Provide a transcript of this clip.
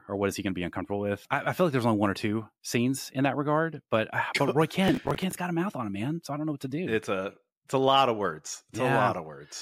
or what is he going to be uncomfortable with? I, I, feel like there's only one or two scenes in that regard, but, ah, but Roy Kent, Roy Kent's got a mouth on him, man. So I don't know what to do. It's a, it's a lot of words. It's yeah. a lot of words.